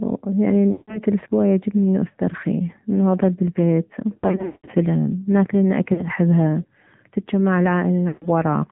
يعني الاسبوع يعجبني انه استرخي انه اظل بالبيت نطلعلنا فلم ناكلنا اكلة نحبها تجمع العائلة ورق